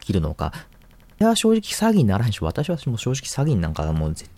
起きるのか。は正直詐欺にならんし、私はも正直詐欺なんかもう絶